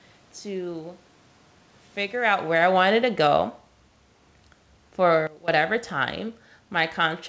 to figure out where I wanted to go for whatever time my contracts